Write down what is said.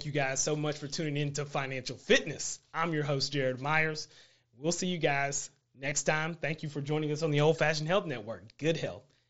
you guys so much for tuning in to Financial Fitness. I'm your host, Jared Myers. We'll see you guys next time. Thank you for joining us on the Old Fashioned Health Network. Good health